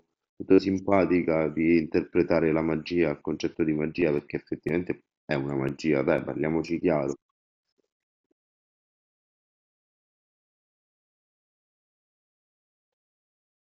molto simpatica di interpretare la magia, il concetto di magia, perché effettivamente è una magia, dai, parliamoci chiaro.